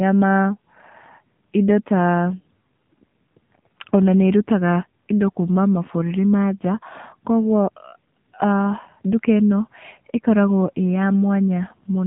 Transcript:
nyama, indo ta, ona nĩ irutaga indo kuma mabũrũri ma nja, koguo nduka ĩno ĩkoragwo ĩ ya mwanya mũno.